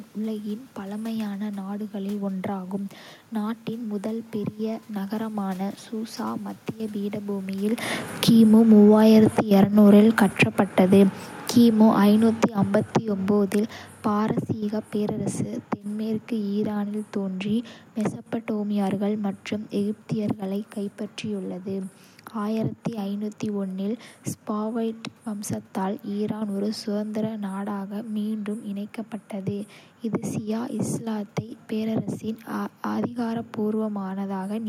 உலகின் பழமையான நாடுகளில் ஒன்றாகும். நாட்டின் முதல் பெரிய நகரமான சூசா, மத்திய பீடபூமியில் கிமு இல் கட்டப்பட்டது. கிமு 559 இல், பாரசீகப் பேரரசு தென்மேற்கு ஈரானில் தோன்றி மெசபடோமியர்கள் மற்றும் எகிப்தியர்களைக் கைப்பற்றியது. இல் சஃபாவிட் வம்சத்தால் ஈரான் ஒரு சுதந்திர நாடாக மீண்டும் இணைக்கப்பட்டது, இது ஷியா இஸ்லாத்தை பேரரசின் அதிகாரப்பூர்வ மதமாக